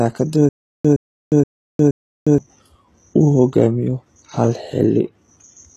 ka doodeysa uu hogaamiyo hal xilli